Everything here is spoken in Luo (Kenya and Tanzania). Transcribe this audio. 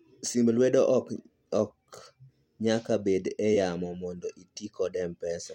simb lwedo ok nyaka bed e yamo mondo iti kod mpesa